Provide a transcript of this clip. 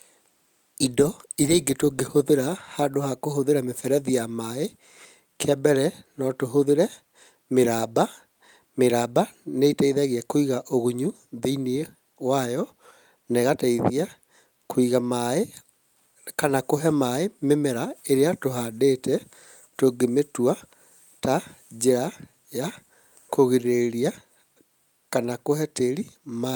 Indo irĩa ingĩ tũngĩhũthĩra handũ hakũhũthĩra mĩberethi ya maĩ, kĩambere no tũhũthĩre mĩramba mĩramba nĩteithagia kũiga ũgunyu thĩiniĩ wayo naĩgateithia kũiga maĩ kana kũhe maĩ mĩmera ĩrĩa tũhandĩte tũngĩmĩtua ta njĩra ya kũgirĩrĩria kana kũhe tĩri